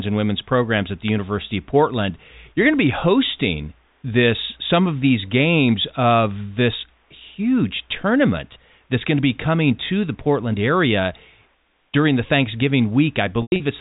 and women's programs at the University of Portland. You're going to be hosting this some of these games of this huge tournament that's going to be coming to the Portland area during the Thanksgiving week. I believe it's